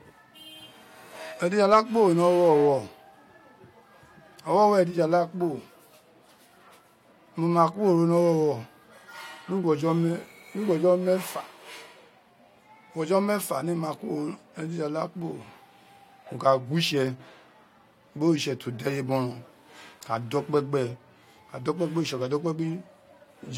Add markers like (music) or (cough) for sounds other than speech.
ojijala kporo (noise) ni owọwọ owọwọ ojijala kporo mọ ma kworo ni owowo ni ughojo mééfa ughọjọ mééfani mo ma kuorọ mo ka tse gboritse to deye to doran mo ke dokpe gbe mo ka dokpe gbo ntse, mo ka dokpe gba